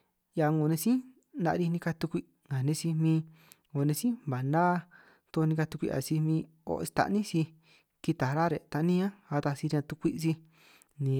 hia 'ngo nej sí nari' nikaj tukwi nga nej sij huin 'ngo nej sí man ná toj nikaj tukwi nga nej sij min o' sij tanín sij, kitaj ra'á re' tanín ánj ataj sij riñan tukwi' sij ni